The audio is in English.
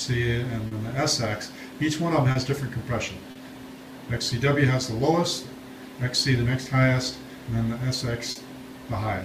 and then the SX. Each one of them has different compression. XCW has the lowest, XC the next highest, and then the SX the highest.